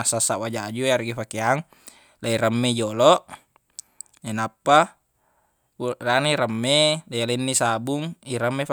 massessaq wajaju e yariggi fakeang leiremme joloq nainappa reanne remme leiyalenni sabung iremme